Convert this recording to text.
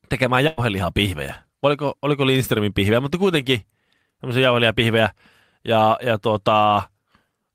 tekemään jauhelihapihvejä. Oliko, oliko Lindströmin pihvejä, mutta kuitenkin tämmöisiä jauhelihapihvejä. Ja, ja tuota,